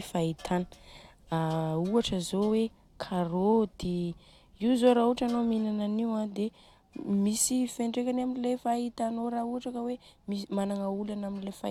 fahitana, ohatra zô e karôty. Io zô raha ohatra anô minana anio dia misy fentrekany aminy fahitanô raha ohatra ka managna olana amin'ny